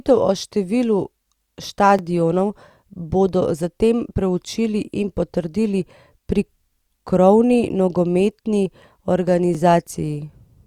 o številu štadionov bodo zatem preučili in potrdili pri krovni nogometni organizaciji.